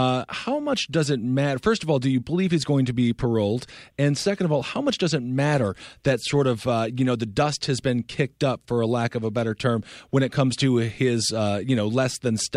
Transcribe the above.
Uh, how much does it matter? First of all, do you believe he's going to be paroled? And second of all, how much does it matter that sort of, uh, you know, the dust has been kicked up, for a lack of a better term, when it comes to his, uh, you know, less than stellar